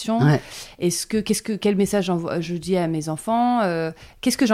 Est-ce que qu'est-ce que quel message je dis à mes enfants Qu'est-ce que j'en